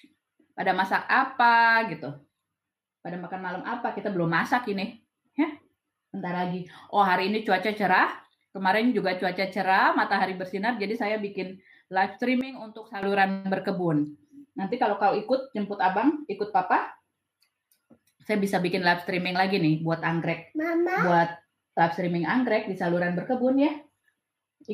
Pada masak apa gitu? Pada makan malam apa? Kita belum masak ini. Ya. Bentar lagi. Oh, hari ini cuaca cerah. Kemarin juga cuaca cerah, matahari bersinar, jadi saya bikin live streaming untuk saluran berkebun. Nanti kalau kau ikut, jemput abang, ikut papa, saya bisa bikin live streaming lagi nih buat anggrek. Mama. Buat live streaming anggrek di saluran berkebun ya.